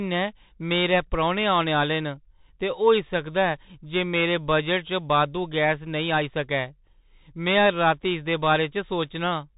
म्हीनै मेरै परौह्‌ने औने आह्‌ले न, ते होई सकदा ऐ जे मेरे बजटै च बाद्धू गैस नेईं आई सकै। में हर राती इसदे बारे च सोचनां।